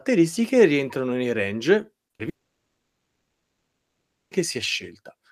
caratteristiche rientrano nei range che si è scelta.